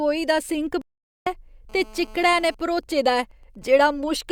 दा सिंक ऐ ते चिक्कड़ै नै भरोचे दा ऐ जेह्ड़ा मुश्क